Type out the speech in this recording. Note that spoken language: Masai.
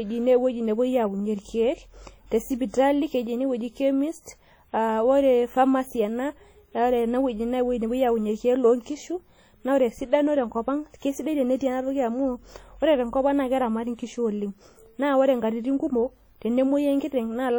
wueji naa ewueji nepuoi aayayie irkeek te sipitali, keji ene wueji chemist aa ore ene wueji pharmacy ena naa ore ene wueji kepuoi aayaunyie irkeek loo nkishu, naa ore esidano tenkop ang', kisidai tenetii ena toki amu ore enkop ang' na keramati nkishu oleng', naa ore nkatitin kumok, tenemuoi enkiteng' naa